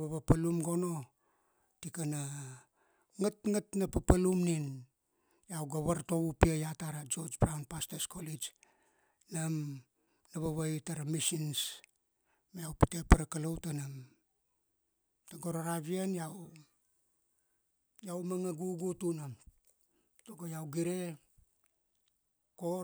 vapapalum gono tikana, ngatngat na papalum nin iau ga vartovo upia iat ara George Brown Pastors College, nam na vavai tara missions, ma iau pitepa ra Kalou ta nam. Tago ra ravian iau, iau manga gugu tuna, togo iau gire, kor